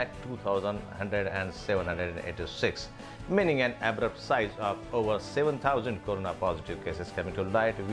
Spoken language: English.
1,2,186, meaning an abrupt size of over 7,000 corona positive cases coming to light